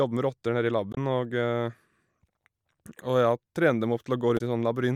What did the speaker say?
jobbe med rotter nedi labben, og og, ja, trene dem opp til å gå i sånn labyrint,